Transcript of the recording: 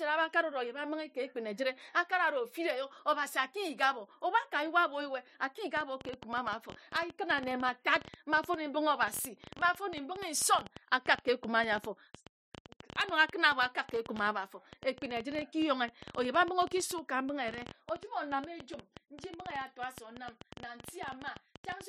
a bha kare wut oyebha mbǝnghe ka ekpin ejǝre a kara wut ofirayo obhasi a ki yighi abho. Ebhu a ka yue abho o yue a ki yighi abho ka ekume ama afo. A kǝn ane ma tat ma a fone mbǝnghe obase, mme a fone mbǝnghe nson a kak ka ekume aji afo sisi a nok a kǝn abho a kak ka ekume ama afo ekpin ejǝre e ki yonghe oyebha mbǝnghe o ki sue ka mbǝnghe eyere o chǝbhe o nama ejum nji mbǝnghe eya a toe se o nam na nti ama chang se